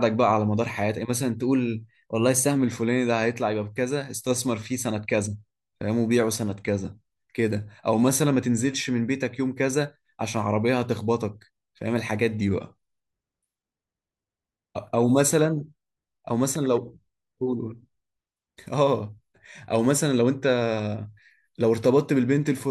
بقى على مدار حياتك يعني مثلا تقول والله السهم الفلاني ده هيطلع يبقى بكذا استثمر فيه سنة كذا فاهم وبيعه سنة كذا كده او مثلا ما تنزلش من بيتك يوم كذا عشان عربية هتخبطك فاهم الحاجات دي بقى او مثلا او مثلا لو قول- قول. اه او مثلا لو انت لو ارتبطت بالبنت